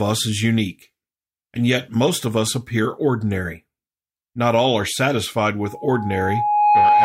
us is unique, and yet most of us appear ordinary. Not all are satisfied with ordinary or